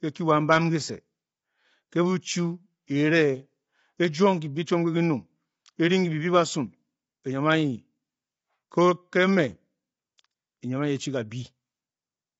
ellu wa mbam kyise, ke ’bu chu erke ejwo kibe